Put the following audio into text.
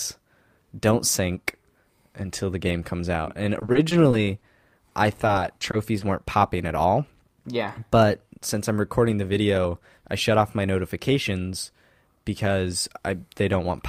don't sync until the game comes out. And originally, I thought trophies weren't popping at all. Yeah. But since I'm recording the video, I shut off my notifications because I they don't want